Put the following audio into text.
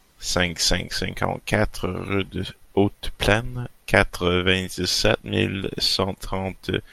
cinq cent cinquante-quatre route de Haute Plaine, quatre-vingt-dix-sept mille cent trente